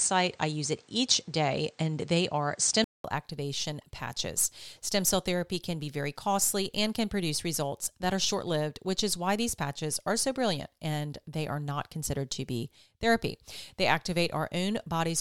website, I use it each day, and they are stem cell activation patches. Stem cell therapy can be very costly and can produce results that are short lived, which is why these patches are so brilliant and they are not considered to be therapy. They activate our own body's